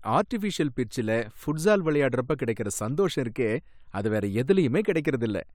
Artificial பிட்ச்ல futsal விளையாடுறப்ப கிடைக்கற சந்தோஷம் இருக்கே அது வேற எதுலயுமே கிடைக்கறது இல்ல.